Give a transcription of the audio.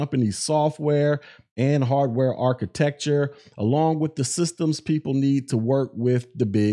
company's software and hardware architecture, along with the systems people need to work with the big